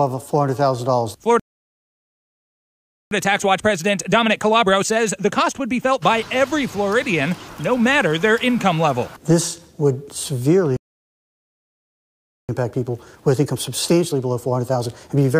above $400,000. Florida Tax Watch President Dominic Calabro says the cost would be felt by every Floridian, no matter their income level. This would severely impact people with incomes substantially below 400,000 and be very